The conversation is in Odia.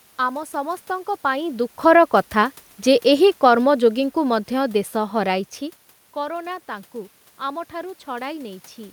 ଆମ ସମସ୍ତଙ୍କ ପାଇଁ ଦୁଃଖର କଥା ଯେ ଏହି କର୍ମଯୋଗୀଙ୍କୁ ମଧ୍ୟ ଦେଶ ହରାଇଛି, କରୋନା ତାଙ୍କୁ ଆମଠାରୁ ଛଡ଼ାଇ ନେଇଛି